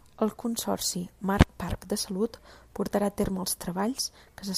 El Consorci Mar Parc de Salut portarà a terme els treballs que